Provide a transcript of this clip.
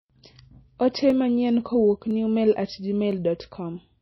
ote manyien kowuok newmail at gmail.com